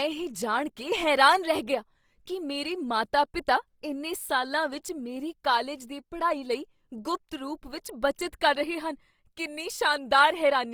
ਇਹ ਜਾਣ ਕੇ ਹੈਰਾਨ ਰਹਿ ਗਿਆ ਕੀ ਮੇਰੇ ਮਾਤਾ ਪਿਤਾ ਇੰਨੇ ਸਾਲਾਂ ਵਿੱਚ ਮੇਰੀ ਕਾਲਜ ਦੀ ਪੜ੍ਹਾਈ ਲਈ ਗੁਪਤ ਰੂਪ ਵਿੱਚ ਬੱਚਤ ਕਰ ਰਹੇ ਹਨ ਕਿੰਨੀ ਸ਼ਾਨਦਾਰ ਹੈਰਾਨੀ!